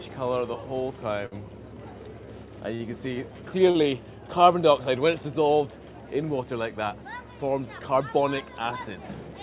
color the whole time. And you can see clearly carbon dioxide, when it's dissolved in water like that, forms carbonic acid.